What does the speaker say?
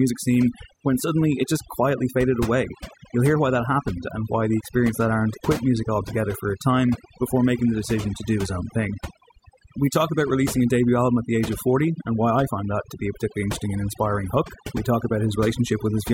music scene, when suddenly it just quietly faded away. You'll hear why that happened and why the experience led Aaron to quit music altogether for a time before making the decision to do his own thing. We talk about releasing a debut album at the age of 40 and why I find that to be a particularly interesting and inspiring hook. We talk about his relationship with his